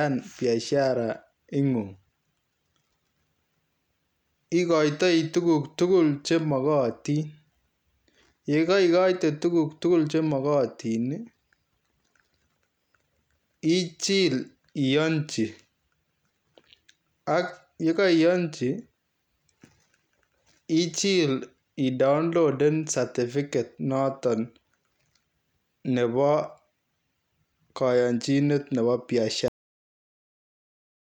biashara nguung igoitoi tuguuk tugul che magatiin ye kaigate tuguuk tugul che magatiin ii ichiil iyanjii ak ye kaiyanji ichiil ii downloadeen [certificate notoon] nebo kayanjinet nebo biashara